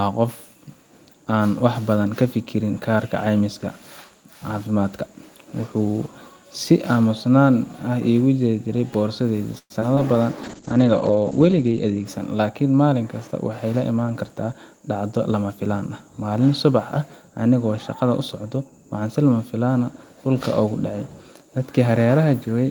qof aan wax badan ka fikirin kaarka caymiska caafimaadka. Wuxuu si aamusnaan ah igu jiray boorsadayda sanado badan, aniga oo aan waligay adeegsan. Laakiin maalin kasta waxay la imaan kartaa dhacdo lama filaan ah. Maalin subax ah, aniga oo shaqada u socdo, waxaan si lama filaan ah dhulka ugu dhacay. Dadkii hareeraha joogay